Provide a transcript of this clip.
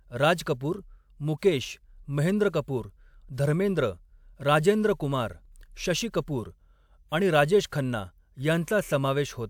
राज कपूर, मुकेश, महेंद्र कपूर, धर्मेंद्र, राजेंद्र कुमार, शशी कपूर आणि राजेश खन्ना यांचा समावेश